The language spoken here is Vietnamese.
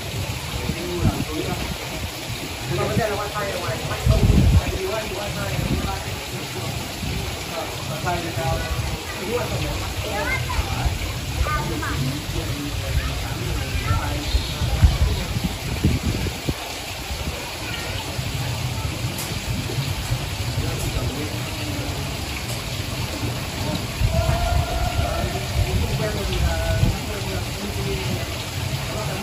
Thank you.